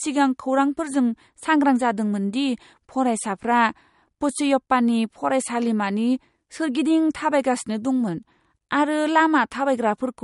सिगां खौरांफोरजों सांग्रां जादोंमोन दि फरायसाफ्रा पचैयप्पानि फरायसालिमानि सोरगिदिं थाबायगासिनो दंमोन आरो लामा थाबायग्राफोरखौ